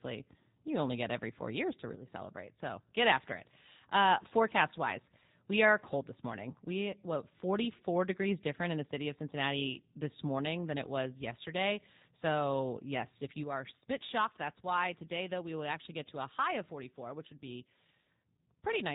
you only get every four years to really celebrate. So get after it. Uh, forecast wise. We are cold this morning. We what 44 degrees different in the city of Cincinnati this morning than it was yesterday. So, yes, if you are spit shocked, that's why. Today though, we will actually get to a high of 44, which would be pretty nice